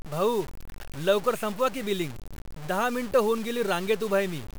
भाऊ, लवकर संपवा की बिलिंग! दहा मिनिटं होऊन गेली रांगेत उभाय मी.